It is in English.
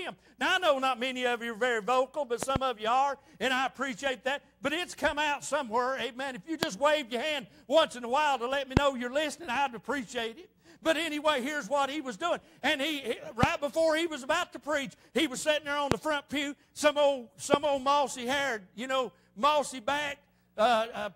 Him. Now I know not many of you are very vocal, but some of you are, and I appreciate that. But it's come out somewhere, amen. If you just waved your hand once in a while to let me know you're listening, I'd appreciate it. But anyway, here's what he was doing. And he, he, right before he was about to preach, he was sitting there on the front pew, some old, some old mossy haired, you know, mossy backed uh, a